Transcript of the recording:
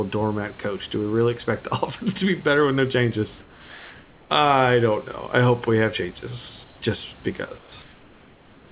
doormat coach. Do we really expect the offense to be better with no changes? I don't know. I hope we have changes just because.